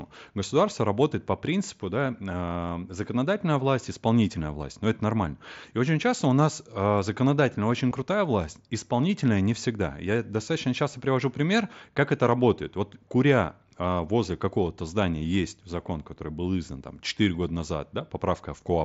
Государство работает по принципу, да, э, законодательная власть, исполнительная власть. Но это нормально. И очень часто у нас э, законодательная очень крутая власть, исполнительная не всегда. Я достаточно часто привожу пример, как это работает. Вот куря а возле какого-то здания есть закон, который был издан там 4 года назад, да, поправка в КОАП